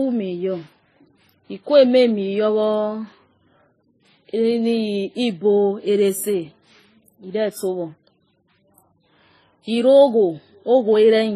kuma yo i kuma mo yowo emo ebo glese irotsowo irogho ogho wre